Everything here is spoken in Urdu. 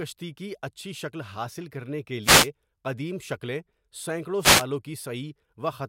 کشتی کی اچھی شکل حاصل کرنے کیلۓ قدیم شکلیں سینکڑوں سالوں کی سَعی و